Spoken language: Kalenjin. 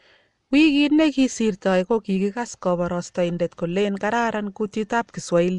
Wikit ne kisirtoi, ko kikikas koborostoindet kolen kararan kutitab kiswahili